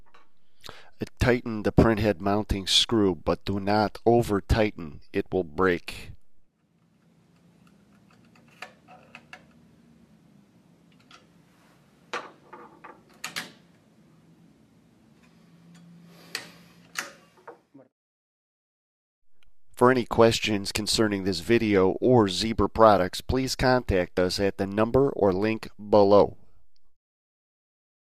tighten the printhead mounting screw, but do not over tighten, it will break. For any questions concerning this video or Zebra products, please contact us at the number or link below.